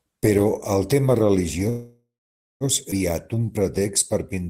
Però el tema religiós aviat un pretext per